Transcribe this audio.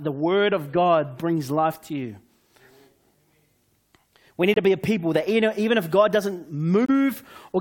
the word of God brings life to you. We need to be a people that even if God doesn't move or